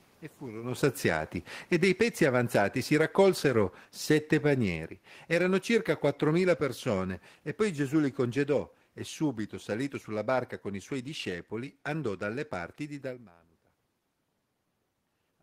e furono saziati, e dei pezzi avanzati si raccolsero sette panieri. Erano circa quattromila persone, e poi Gesù li congedò, e subito, salito sulla barca con i suoi discepoli, andò dalle parti di Dalmanuta.